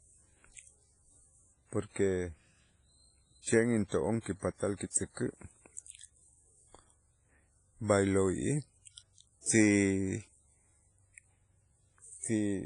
porque chen into'on kipatal kitz'äkä' b'aylo'ij si si